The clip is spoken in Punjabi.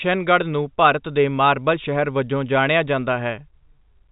ਕਿਸ਼ਨਗੜ੍ਹ ਨੂੰ ਭਾਰਤ ਦੇ ਮਾਰਬਲ ਸ਼ਹਿਰ ਵਜੋਂ ਜਾਣਿਆ ਜਾਂਦਾ ਹੈ।